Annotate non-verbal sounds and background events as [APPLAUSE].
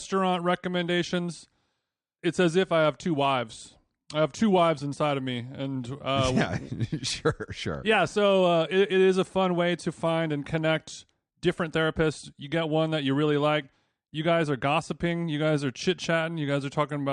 restaurant recommendations. It's as if I have two wives. I have two wives inside of me, and uh, [LAUGHS] yeah, [LAUGHS] sure, sure, yeah. So uh, it, it is a fun way to find and connect different therapists. You get one that you really like you guys are gossiping, you guys are chit chatting, you guys are talking